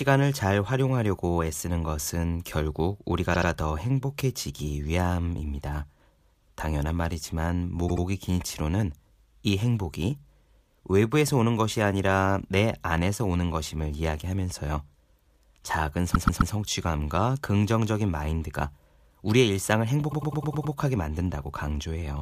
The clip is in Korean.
시간을 잘 활용하려고 애쓰는 것은 결국 우리가 더 행복해지기 위함입니다. 당연한 말이지만 모기 기니치로는이 행복이 외부에서 오는 것이 아니라 내 안에서 오는 것임을 이야기하면서요. 작은 성취감과 긍정적인 마인드가 우리의 일상을 행복하게 만든다고 강조해요.